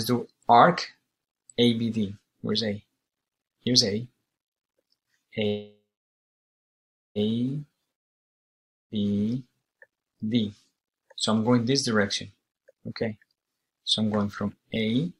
do arc ABD. Where's A? Here's A. A, B, D. So I'm going this direction. Okay. So I'm going from A